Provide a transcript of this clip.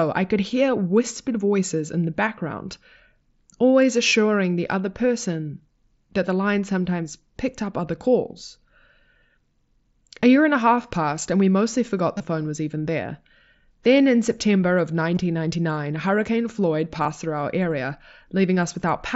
though, I could hear whispered voices in the background, always assuring the other person that the line sometimes picked up other calls. A year and a half passed, and we mostly forgot the phone was even there. Then, in September of 1999, Hurricane Floyd passed through our area, leaving us without